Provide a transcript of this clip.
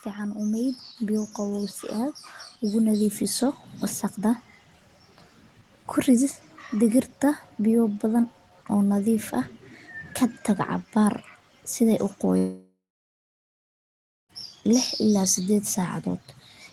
meed biya, ku rid biya nadiif ah,